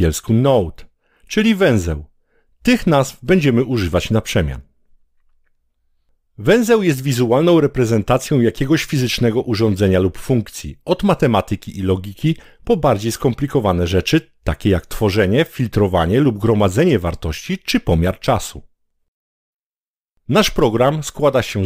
angielsku node, czyli węzeł. Tych nazw będziemy używać na przemian. Węzeł jest wizualną reprezentacją jakiegoś fizycznego urządzenia lub funkcji, od matematyki i logiki po bardziej skomplikowane rzeczy, takie jak tworzenie, filtrowanie lub gromadzenie wartości czy pomiar czasu. Nasz program składa się